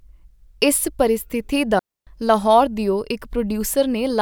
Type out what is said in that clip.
ਇਸ ਪਰਿਸਥਿਤੀ ਦਾ ਲਾਹੌਰ ਦਿਓ ਇਕ ਪਰੋਡੀਊਸਰ ਨੇ